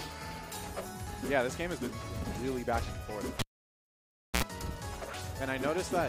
yeah, this game has been really back and forth and I noticed that